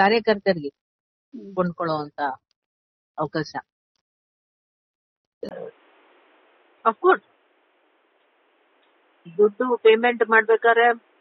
ಕಾರ್ಯಕರ್ತರಿಗೆ ಕೊಂಡ್ಕೊಳ್ಳೋ ಅಂತ ಅವಕಾಶ ಅಫ್ಕೋರ್ಸ್ ದುಡ್ಡು ಪೇಮೆಂಟ್ ಮಾಡ್ಬೇಕಾದ್ರೆ